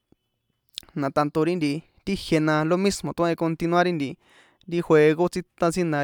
e na tanto ri nti tijie na lo mismo tóhen continuar ri nti juego tsítan sin na